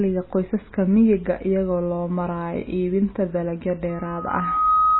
dakhliga qoysaska miyiga iyada oo loo marayo iibinta dalagyo dheeraad ah.